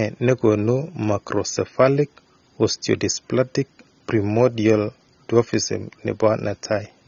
nekoonu microcephalic osteodysplastic primordial dwarfism nebo 1 ?